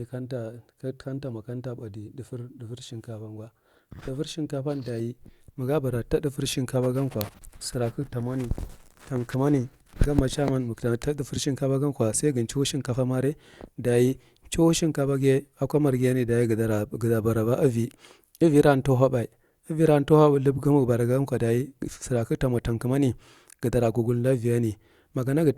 kanta mo kanta badi thufa shinkabo golo, thughper shinkabo daye maga bara ta thūgthr shinkabon garo ko sira kaga tamani tamkumani gama chaman maga tala ta thūgthfor shinkavo gau ko sai gu chuhu shinkabormore, dage chuhu shinkabo ghiye ako marghini ga tava baraba ivi ivira tuhoba ivira tuhoba lumi kagu bara gan ko daye sira ka ga tamo taukumani atala gilgilda ivini ma kana ga